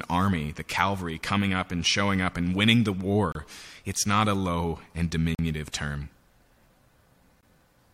army, the cavalry coming up and showing up and winning the war. It's not a low and diminutive term.